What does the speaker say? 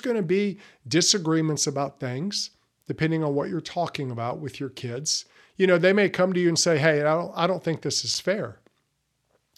going to be disagreements about things depending on what you're talking about with your kids. You know, they may come to you and say, Hey, I don't, I don't think this is fair.